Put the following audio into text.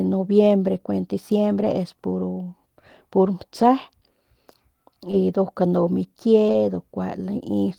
noviembre kuent diciembre kuent pur matse y nduk anu mikie y nduk kueje lai